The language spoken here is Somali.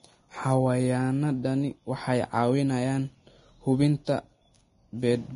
Xayawaanadani waxay caawiyaan hubinta